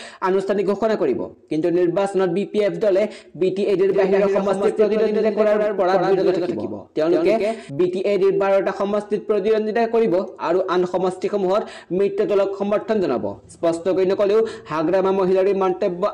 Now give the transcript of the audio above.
আনুষ্ঠানিক ঘোষণা কৰিব কিন্তু নিৰ্বাচনত বি পি এফ দলে বি টি এ ডিৰ বাহিৰৰ সমষ্টিত প্ৰতিদ্বন্দ্বিতা কৰাৰ পৰা বিৰত থাকিব তেওঁলোকে বি টি এ ডিৰ বাৰটা সমষ্টিত প্ৰতিদ্বন্দ্বিতা কৰিব আৰু আন সমষ্টিসমূহত মিত্ৰ দলক সমৰ্থন জনাব স্পষ্টকৈ নকলেও হাগ্ৰামা মহিলাৰী মন্তব্য